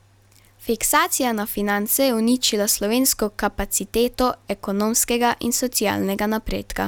Fiksacija na finance je uničila slovensko kapaciteto ekonomskega in socialnega napredka.